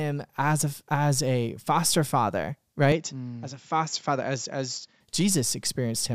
him as a as a foster father, right? Mm. As a foster father, as as Jesus experienced him